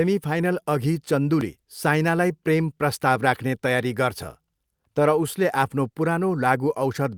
सेमिफाइनलअघि चन्दूले साइनालाई प्रेम प्रस्ताव राख्ने तयारी गर्छ तर उसले आफ्नो पुरानो लागुऔषध